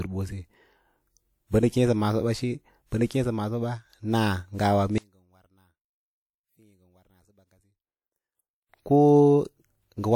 andurbose bə nə keẽsə masəsəɓa naa mee ngawa ngən war naa feẽ ngən war naasəba ngase ko ngə